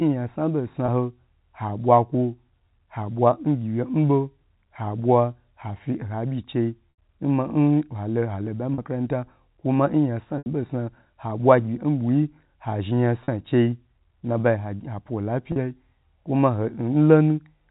nyasna bo sna ho ha bwa kwo ha bwa ngyi we nbo habwa hafi oha byi nchei un halo halo bayi nmakranta kuma nyansanu bosa ha bwa gyi wye nbuyi ha zhn yan sna chei nnabayi ha pwo lapia, kuma nn lonu